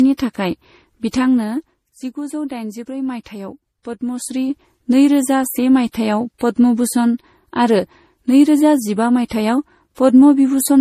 थाखाय बिथांनो जिगुजौ दाइनजिब्रै माइथायाव पद्म'श्री, नै रोजा से माइथायाव पद्म' भूषण आरो नै रोजा जिबा माइथायाव पद्म' भिभुषणनजों